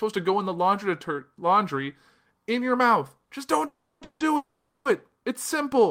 supposed to go in the laundry deter- laundry in your mouth. Just don't do it. It's simple.